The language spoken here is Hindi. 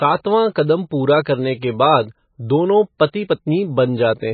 सातवां कदम पूरा करने के बाद दोनों पति पत्नी बन जाते